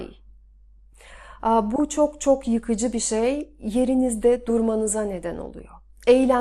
iyi. Bu çok çok yıkıcı bir şey. Yerinizde durmanıza neden oluyor.